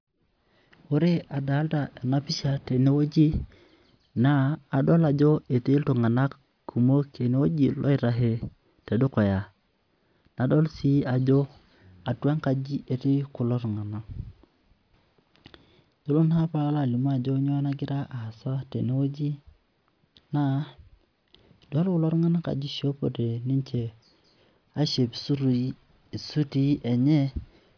Ore adolita ena pisha tenewueji naa adol ajo etii iltung'anak kumok enewueji loitashe tedukuya. Nadol sii ajo atwa enkaji etii kulo tung'anak. Iyiolo naa paalo alimu ajo nyoo nagira aasa tenewueji, naa idol kulo tung'anak ajo ishopote ninche aishop isutii enye